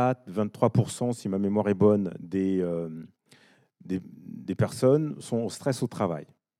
23 si ma mémoire est bonne, des, des, personnes sont au stress au travail.